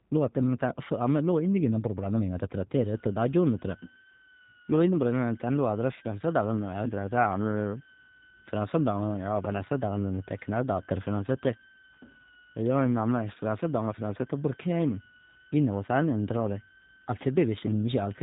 luga te mire ta amai luga înni ginna buru buranir yiŋare tira tee re tira daa juuni tira. Luga înni bura niŋ yiŋare tani lugaa duro fusãse dagir niriŋare furãsea hanii furãse dagime yoo furãse dagir nir ni ti kener daa tir. Furãse te iyoo yinii amai furãse daŋoo furãse te buru kiyai ni yîin na wusaa nintiroore alfabe bes ini mîšil alfabe